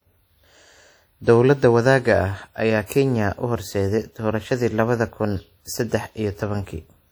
Dowladda wadaaga ah ayaa Kenya u horseeday doorashadii lawada kuun sadex iyo toban-kii.